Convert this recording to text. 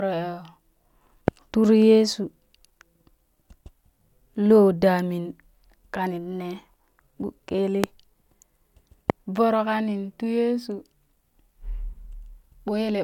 turi yesu loo daamin kanin nee ɓo kelee voro kanin tuu yeshuu ɓoo yelee